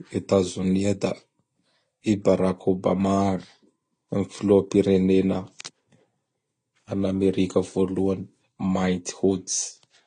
Etazonia da i Barack Obama gny Filoham-pirenena an'Anamerika voloany mainty hoditsy.